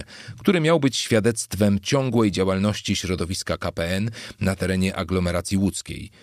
który miał być świadectwem ciągłej działalności środowiska KPN na terenie aglomeracji łódzkiej.